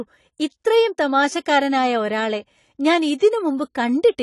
! ഇത്രയും തമാശക്കാരനായ ഒരാളെ ഞാൻ ഇതിന് മുമ്പ് കണ്ടിട്ടില്ല!